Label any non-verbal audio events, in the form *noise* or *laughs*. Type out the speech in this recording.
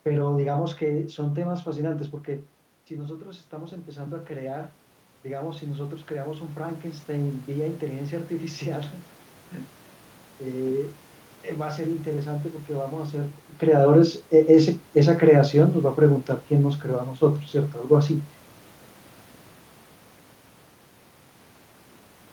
Pero digamos que son temas fascinantes porque si nosotros estamos empezando a crear, digamos, si nosotros creamos un Frankenstein vía inteligencia artificial, *laughs* eh, eh, va a ser interesante porque vamos a ser creadores. E- ese- esa creación nos va a preguntar quién nos creó a nosotros, ¿cierto? Algo así.